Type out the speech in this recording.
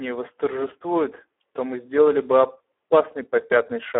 восторжествует, то мы сделали бы опасный попятный